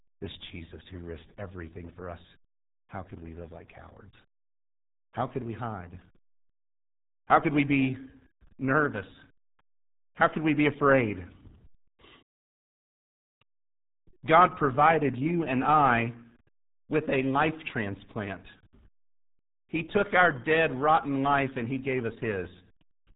This Jesus who risked everything for us, how could we live like cowards? How could we hide? How could we be nervous? How could we be afraid? God provided you and I with a life transplant. He took our dead, rotten life and He gave us His.